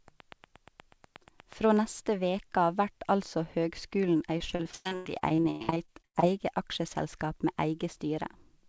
Frå neste veke av vert altså høgskulen ei sjølvstendig eining, eit eige aksjeselskap med eige styre.